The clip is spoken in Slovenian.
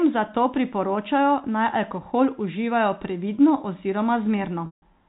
zato priporočajo, naj alkohol uživajo previdno, oziroma zmerno.